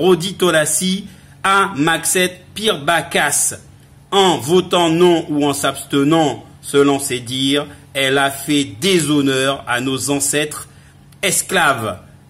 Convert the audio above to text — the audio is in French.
Rodi Tolassi à Maxette Pirbacas. En votant non ou en s'abstenant, selon ses dires, elle a fait déshonneur à nos ancêtres esclaves.